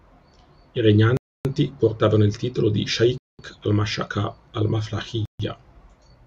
I regnanti portavano il titolo di "Shaykh al-Mashyakha al-Maflahiyya".